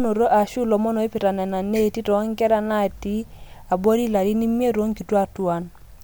aashu ilomon ooipirta nena neeti toonkera naatii abori ilarin imiet onkituaak tuaan